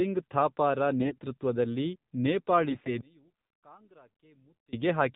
ಸಿಂಗ್ ಥಾಪಾರ ನೇತೃತ್ವದಲ್ಲಿ ನೇಪಾಳಿ ಸೇನೆಯು ಕಾಂಗ್ರಾಕ್ಕೆ ಮುತ್ತಿಗೆ